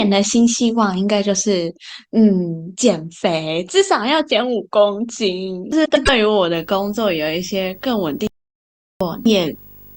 的新希望应该就是，嗯，减肥，至少要减五公斤。就是对于我的工作有一些更稳定握，也